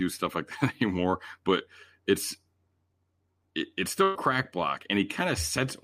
do stuff like that anymore. But it's it, it's still a crack block, and he kind of sets